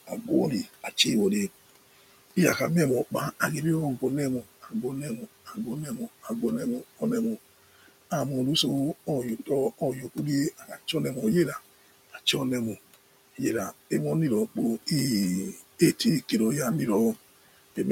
aigueri achi wo re ikhi akha mie mo okpa aighero ghuolemon aigue lemon elomon omoruso oyoto oyokhiu acho lemon yara acho lemon aimolero kpo ikhi kere oyaliro